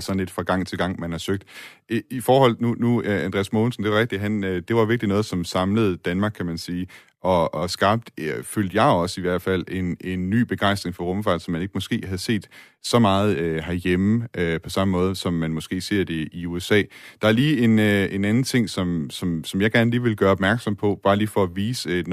sådan lidt fra gang til gang, man har søgt. I, i forhold nu, nu Andreas Mogensen, det var rigtigt, han, det var virkelig noget, som samlede Danmark, kan man sige og, og skabt, øh, følte jeg også i hvert fald, en, en ny begejstring for rumfart, som man ikke måske havde set så meget øh, herhjemme, øh, på samme måde som man måske ser det i USA. Der er lige en, øh, en anden ting, som, som, som jeg gerne lige vil gøre opmærksom på, bare lige for at vise øh,